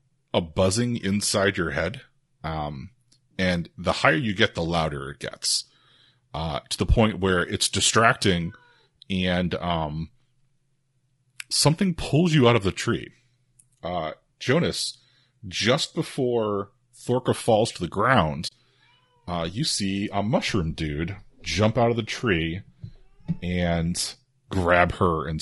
a buzzing inside your head, um, and the higher you get, the louder it gets, uh, to the point where it's distracting, and um, something pulls you out of the tree. Uh, Jonas, just before Thorka falls to the ground, uh, you see a mushroom dude jump out of the tree and grab her and